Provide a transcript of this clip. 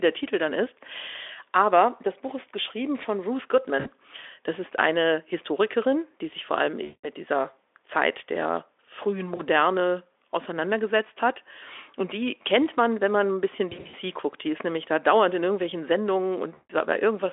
der Titel dann ist. Aber das Buch ist geschrieben von Ruth Goodman. Das ist eine Historikerin, die sich vor allem mit dieser Zeit der frühen Moderne auseinandergesetzt hat. Und die kennt man, wenn man ein bisschen BBC guckt. Die ist nämlich da dauernd in irgendwelchen Sendungen und bei irgendwas